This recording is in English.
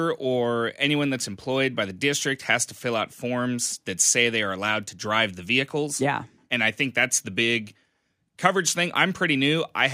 or anyone that's employed by the district has to fill out forms that say they are allowed to drive the vehicles. Yeah. And I think that's the big coverage thing. I'm pretty new. I